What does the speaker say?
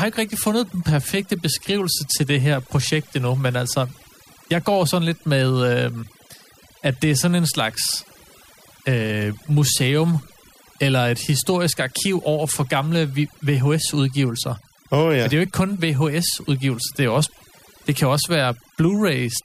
har ikke rigtig fundet den perfekte beskrivelse til det her projekt endnu, men altså, jeg går sådan lidt med, øh, at det er sådan en slags øh, museum, eller et historisk arkiv over for gamle VHS-udgivelser. Oh, ja. Men det er jo ikke kun VHS-udgivelser, det, er også, det kan også være Blu-rays,